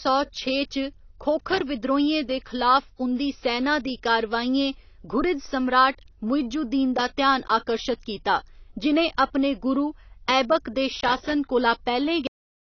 सौ छे च खोखर विद्रोहियें दे खलाफ उं'दी सैना दी कारवाइयें घुरिद सम्राट मुइज उद दीन दा ध्यान आकर्शत कीता, जि'नें अपने गुरु ऐबक दे शासन कोला पैह्‌लें